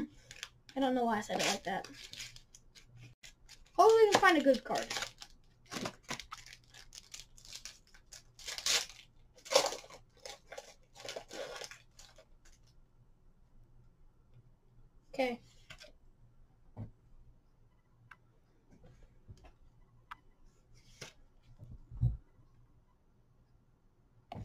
Shield. I don't know why I said it like that. Hopefully oh, we can find a good card. Okay.